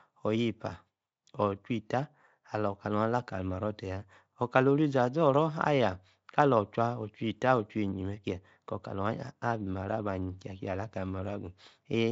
oyah-ea, ocha, etta, alor kalor alah, ka-li maroh, tah-yaa, okah orizi azoro, ayah kalor, or-chua etta, or-chua,-eyie mme kie, kor, kalor aya, abi, maro, aba-yieh, kie, akia alah, kali-maro agu, eeh,